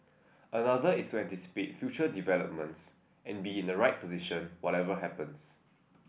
another is to anticipate future developments and be in the right position whatever happens